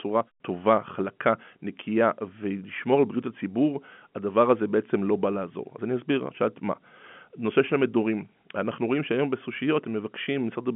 בצורה טובה, חלקה, נקייה, ולשמור על בריאות הציבור, הדבר הזה בעצם לא בא לעזור. אז אני אסביר, שאלת מה? נושא של המדורים. אנחנו רואים שהיום בסושיות הם מבקשים, משרד